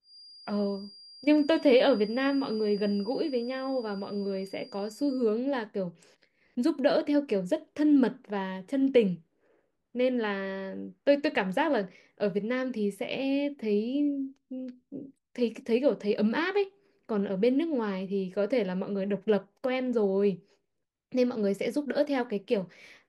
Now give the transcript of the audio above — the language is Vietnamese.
Ờ, nhưng tôi thấy ở Việt Nam mọi người gần gũi với nhau và mọi người sẽ có xu hướng là kiểu giúp đỡ theo kiểu rất thân mật và chân tình. nên là tôi tôi cảm giác là ở Việt Nam thì sẽ thấy thấy thấy kiểu thấy ấm áp ấy còn ở bên nước ngoài thì có thể là mọi người độc lập quen rồi nên mọi người sẽ giúp đỡ theo cái kiểu